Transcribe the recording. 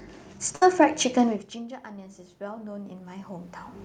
Stir Fried Chicken with Ginger Onions IS Well known in My Hometown